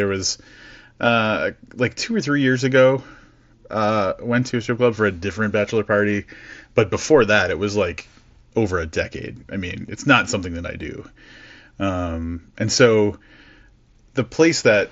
was uh, like two or three years ago uh, went to a strip club for a different bachelor party but before that it was like over a decade. I mean, it's not something that I do. Um, and so the place that